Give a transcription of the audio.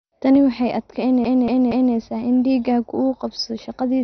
Tani waxay adkeyneysaa in dhiiggu uu qabsado shaqadiisa